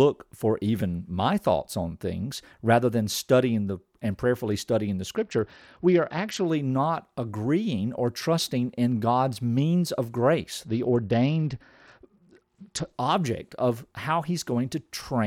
look for even my thoughts on things, rather than studying the and prayerfully studying the scripture, we are actually not agreeing or trusting in God's means of grace, the ordained object of how He's going to train